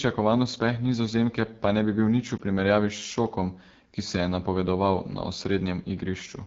Nepričakovan uspeh Nizozemke pa ne bi bil nič v primerjavi s šokom, ki se je napovedoval na osrednjem igrišču.